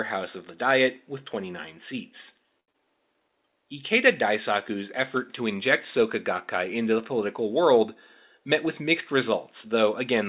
house of the Diet, with 29 seats. Ikeda Daisaku's effort to inject Soka Gakkai into the political world met with mixed results, though again,